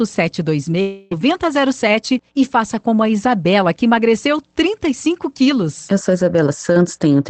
726 9007 e faça como a Isabela, que emagreceu 35 quilos. Eu sou a Isabela Santos, tenho